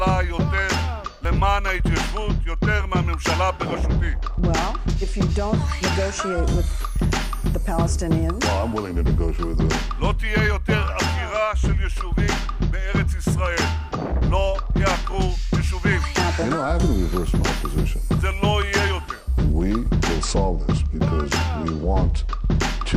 יותר למען ההתיישבות יותר מהממשלה בראשותי. Well, if you don't negotiate with the Palestinians... Well, I'm willing to negotiate with them. לא תהיה יותר עקירה של יישובים בארץ ישראל. לא יעקרו יישובים. You know, I haven't reversed my position. זה לא יהיה יותר. We will solve this because we want